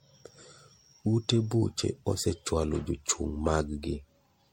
Ute buche osechwalo jochung mag gi.